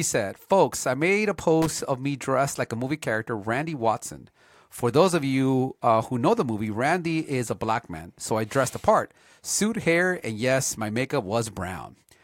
said, "Folks, I made a post of me dressed like a movie character, Randy Watson. For those of you uh, who know the movie, Randy is a black man, so I dressed the part, suit, hair, and yes, my makeup was brown.